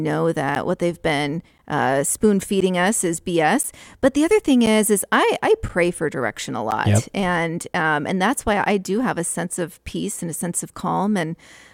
know that what they've been uh, spoon feeding us is bs but the other thing is is i i pray for direction a lot yep. and um, and that's why i do have a sense of peace and a sense of calm and